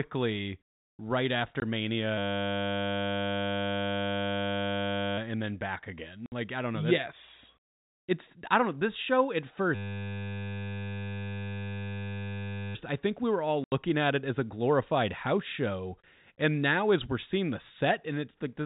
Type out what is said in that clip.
quickly right after Mania and then back again. Like I don't know. yes, it's I don't know. This show at first, I think we were all looking at it as a glorified house show. And now, as we're seeing the set, and it's like the